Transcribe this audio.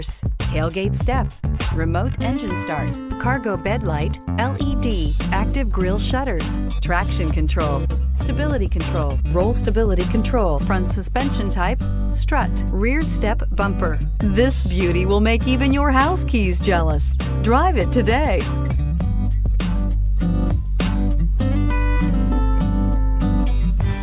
tailgate step, remote engine start, cargo bed light, LED, active grille shutters, traction control, stability control, roll stability control, front suspension type, strut, rear step bumper. This beauty will make even your house keys jealous. Drive it today.